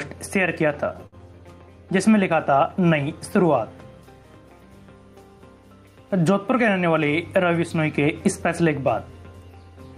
share किया था जिसमें लिखा था नई शुरुआत जोधपुर के रहने वाले रवि बिश्नोई के इस फैसले के बाद